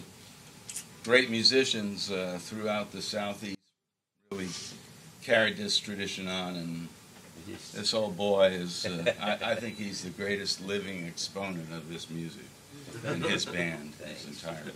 great musicians uh, throughout the Southeast really carried this tradition on and this old boy is, uh, I, I, think he's the greatest living exponent of this music and his band, his entire